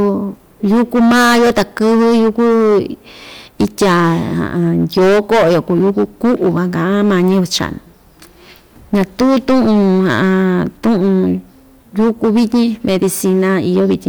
yúku yúku maa‑yo takɨ́vɨ yúku ityaa ndyoo ko'o‑yo kuu yúku ku'u van ka'an maa ñɨvɨ cha'nu ñatuu tu'un tu'un yúku vityin medicina iyo vityin